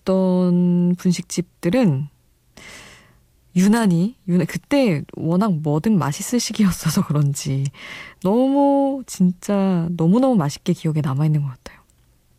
먹었던 분식집들은 유난히 유난 그때 워낙 뭐든 맛있을 시기였어서 그런지 너무 진짜 너무너무 맛있게 기억에 남아 있는 것 같아요.